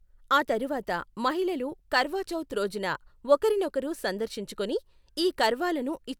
ఆ తరువాత మహిళలు కర్వా చౌత్ రోజున ఒకరినొకరు సందర్శించుకుని ఈ కర్వాలను